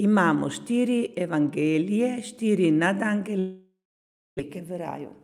Imamo štiri evangelije, štiri nadangele reke v raju.